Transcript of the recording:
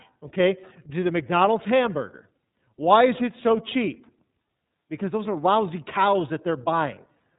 okay, to the McDonald's hamburger. Why is it so cheap? Because those are lousy cows that they're buying.